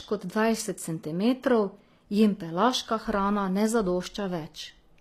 kot dvajset centimetrov, jim pelaška hrana ne zadošča več.